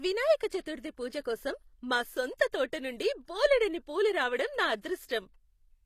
వినాయక చతుర్థి పూజ కోసం మా సొంత తోట నుండి బోలెడన్ని పూలు రావడం నా అదృష్టం.